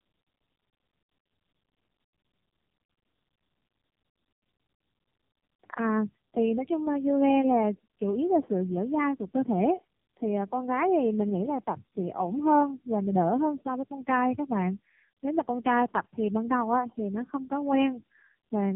À, thì nói chung ờ, yoga là chủ yếu về sự dẻo dai của cơ thể. Thì ờ, con gái thì mình nghĩ là tập sẽ ổn hơn và nó đỡ hơn so với con trai các bạn. Nếu mà con trai tập thì ban đầu á thì nó không có quen và